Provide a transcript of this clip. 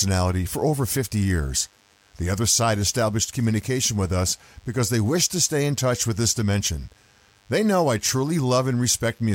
personality for over 50 years. The other side established communication with us because they wish to stay in touch with this dimension. They know I truly love and respect